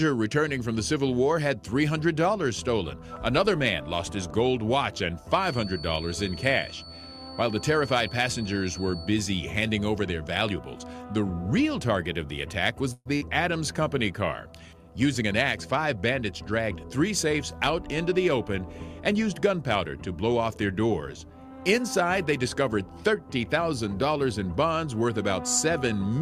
returning from the Civil War had $300 stolen. Another man lost his gold watch and $500 in cash. While the terrified passengers were busy handing over their valuables, the real target of the attack was the Adams Company car. Using an axe, five bandits dragged three safes out into the open and used gunpowder to blow off their doors. Inside, they discovered $30,000 in bonds worth about $7